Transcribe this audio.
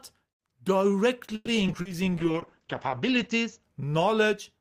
directly increasing your capabilities, knowledge.